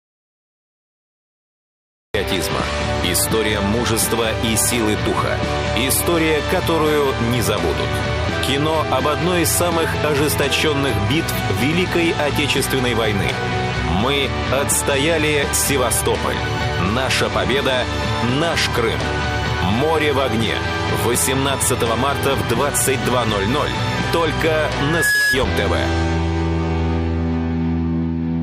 патриотизма. История мужества и силы духа. История, которую не забудут. Кино об одной из самых ожесточенных битв Великой Отечественной войны. Мы отстояли Севастополь. Наша победа – наш Крым. «Море в огне» 18 марта в 22.00 только на своем ТВ.